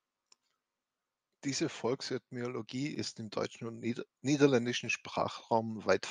Diese Volksetymologie ist im deutschen und niederländischen Sprachraum weit